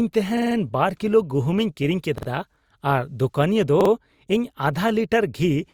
ᱛᱮᱦᱮᱧ ᱒ ᱠᱤᱞᱳ ᱜᱩᱦᱩᱢᱤᱧ ᱠᱤᱨᱤᱧ ᱠᱮᱫᱟ ᱟᱨ ᱫᱚᱠᱟᱱᱤᱭᱟᱹ ᱫᱚ ᱤᱧ ᱟᱫᱷᱟ ᱞᱤᱴᱟᱨ ᱜᱷᱤ